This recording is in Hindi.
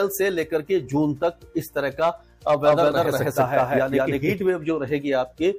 से लेकर के जून तक इस तरह का वेदर रह सकता है यानी कि हीट वेव जो रहेगी आपकी